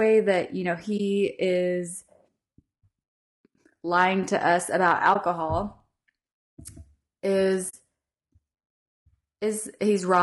way that, you know, he is lying to us about alcohol is is he's